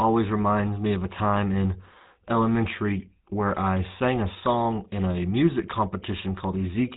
always reminds me of a time in elementary where I sang a song in a music competition called Ezekiel